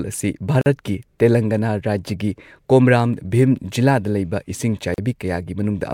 ꯑꯁꯤ ꯚꯥꯔꯠꯀꯤ ꯇꯦꯂꯪꯒꯥꯅꯥ ꯔꯥꯖ꯭ꯌꯒꯤ ꯀꯣꯃꯔꯥꯝ ꯚꯤꯝ ꯖꯤꯂꯥꯗ ꯂꯩꯕ ꯏꯁꯤꯡꯆꯥꯏꯕꯤ ꯀꯌꯥꯒꯤ ꯃꯅꯨꯡꯗ